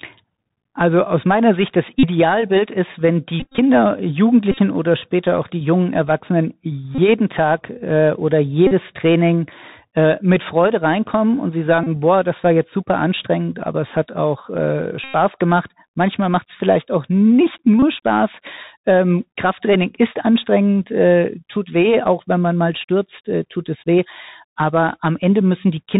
Also aus meiner Sicht das Idealbild ist, wenn die Kinder, Jugendlichen oder später auch die jungen Erwachsenen jeden Tag äh, oder jedes Training äh, mit Freude reinkommen und sie sagen, boah, das war jetzt super anstrengend, aber es hat auch äh, Spaß gemacht. Manchmal macht es vielleicht auch nicht nur Spaß. Ähm, Krafttraining ist anstrengend, äh, tut weh, auch wenn man mal stürzt, äh, tut es weh. Aber am Ende müssen die